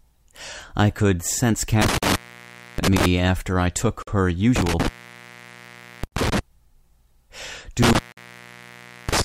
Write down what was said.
I could sense Katherine me after I took her usual Do uncertain